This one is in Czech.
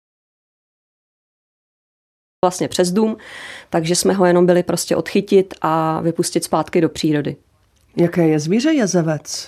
nemohl vlastně přes dům, takže jsme ho jenom byli prostě odchytit a vypustit zpátky do přírody. Jaké je zvíře jezevec?